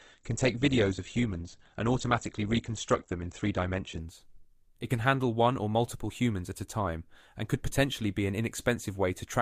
can take videos of humans and automatically reconstruct them in three dimensions. It can handle one or multiple humans at a time and could potentially be an inexpensive way to track